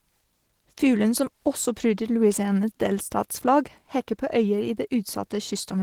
Fuglen, som også pryder Louisianas delstatsflagg, hekker på øyer i det utsatte kystområdet.